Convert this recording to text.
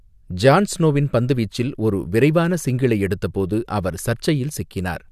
John ஸ்னோவின் பந்துவீச்சில் ஒரு விரைவான சிங்கிளை எடுத்தபோது அவர் சர்ச்சையில் சிக்கினார்.